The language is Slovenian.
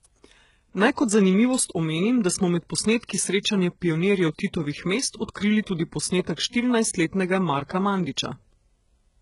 Naj kot zanimivost omenim, da smo med posnetki srečanja pionirjev Titovih mest odkrili tudi posnetek štirinajstletnega Marka Mandiča.